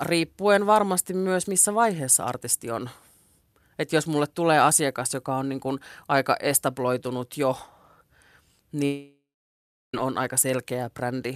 riippuen varmasti myös missä vaiheessa artisti on. Että jos mulle tulee asiakas, joka on niin kun aika establoitunut jo, niin on aika selkeä brändi